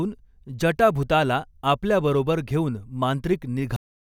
जटाभुताला आपल्या बरोबर घेऊन मांत्रिक निघाला.